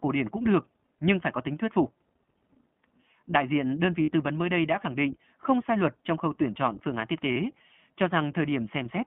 cổ điển cũng được, nhưng phải có tính thuyết phục. Đại diện đơn vị tư vấn mới đây đã khẳng định không sai luật trong khâu tuyển chọn phương án thiết kế cho rằng thời điểm xem xét